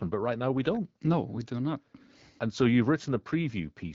But right now we don't. No, we do not. And so you've written a preview piece